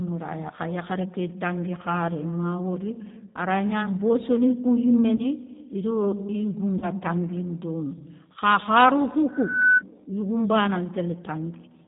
ŋora ya kha yakharé ké tangui kharé ma wori, a raya gnana bosso ni kou yimeni i do i yougou nga tanguini domé, kha kharou kou kou yougou nbana ntélé tangui.